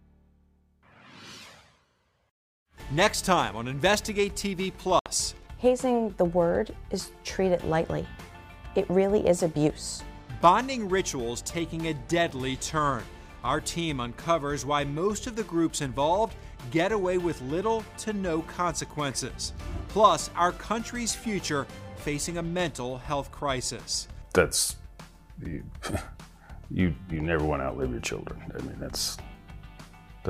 Next time on Investigate TV Plus. Hazing the word is treated lightly. It really is abuse. Bonding rituals taking a deadly turn. Our team uncovers why most of the groups involved get away with little to no consequences. Plus, our country's future facing a mental health crisis. That's you you never want to outlive your children. I mean, that's